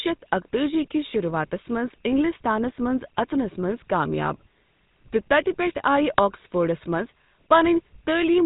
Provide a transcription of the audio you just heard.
شتھ اکتٲجی کِس شروعاتس منٛز اِنگلِستانس منٛز اژنَس منٛز کامیاب تہٕ تَتہِ پٮ۪ٹھہٕ آیہٕ آکسفورڈس منٛز پنٕنۍ تعٲلیم